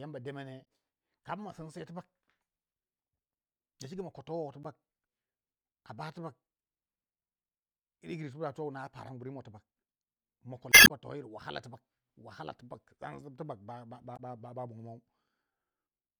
yamba demani kama sinsei tibak dacike mako towo tibak a ba tibak kirikiri tibak towuna arr parangu buru imo mako toyir wahala tibak, banza tibak ba bugu mau